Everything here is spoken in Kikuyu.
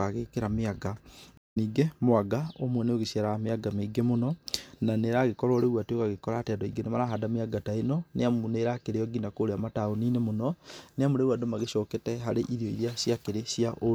ũgagĩkĩra mĩanga. ningĩ mwanga, ũmwe nĩ ũgĩciaraga mĩanga mĩingi mũno, na nĩ ĩragĩkorwo rĩu atĩ ũgagĩkora atĩ andũ aingĩ nĩ marahanda mĩanga ta ĩno, nĩ amu nĩ ĩrakĩrĩo nginya kũrĩa mataũni-inĩ mũno, nĩ amu rĩu andũ magĩcokete harĩ irio irĩa ciakĩrĩ cia